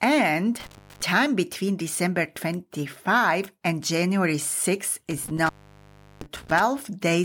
and time between December 25 and January 6 12 days